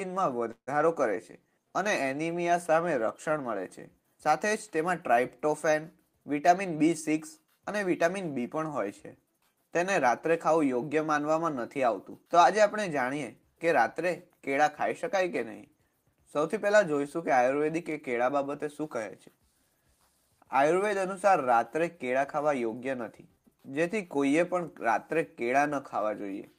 વધારો કરે છે અને એનિમિયા સામે રક્ષણ મળે છે સાથે જ તેમાં ટ્રાઇપ્ટોફેન વિટામિન બી સિક્સ અને વિટામિન બી પણ હોય છે તેને રાત્રે ખાવું યોગ્ય માનવામાં નથી આવતું તો આજે આપણે જાણીએ કે રાત્રે કેળા ખાઈ શકાય કે નહીં સૌથી પહેલાં જોઈશું કે આયુર્વેદિક એ કેળા બાબતે શું કહે છે આયુર્વેદ અનુસાર રાત્રે કેળા ખાવા યોગ્ય નથી જેથી કોઈએ પણ રાત્રે કેળા ન ખાવા જોઈએ